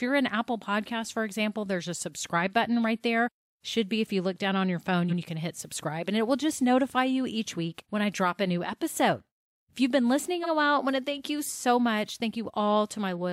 you're in Apple Podcasts, for example, there's a subscribe button right there. Should be if you look down on your phone, you can hit subscribe and it will just notify you each week when I drop a new episode. If you've been listening a while, I want to thank you so much. Thank you all to my loyal